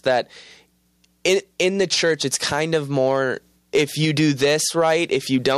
that in, in the church, it's kind of more if you do this right, if you don't